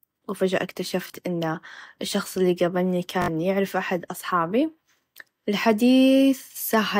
و فچأه إكتشفت إن الشخص إلي قابلني يعرف أحد أصحابي الحديييث سهلت